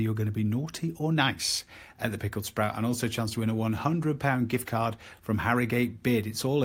you're going to be naughty or nice at the Pickled Sprout and also a chance to win a £100 gift card from Harrogate Bid. It's all